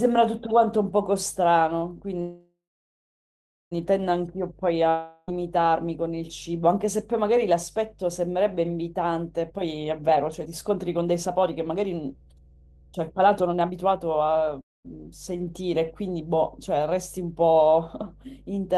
sembra tutto quanto un poco strano, quindi tendo anch'io poi a limitarmi con il cibo, anche se poi magari l'aspetto sembrerebbe invitante, poi è vero, cioè ti scontri con dei sapori che magari, mm, cioè, il palato non è abituato a mm, sentire, quindi, boh, cioè, resti un po'